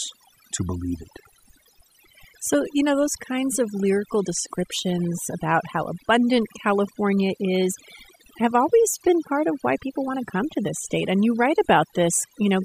to believe it. So, you know, those kinds of lyrical descriptions about how abundant California is, have always been part of why people want to come to this state. And you write about this, you know,